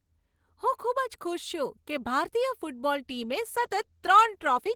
હું ખૂબ જ ખુશ છું કે ભારતીય ફૂટબોલ ટીમે સતત ત્રણ ટ્રોફી